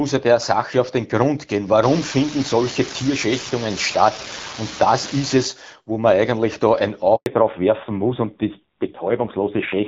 muss ja der Sache auf den Grund gehen. Warum finden solche Tierschächtungen statt? Und das ist es, wo man eigentlich da ein Auge drauf werfen muss und das betäubungslose Schächten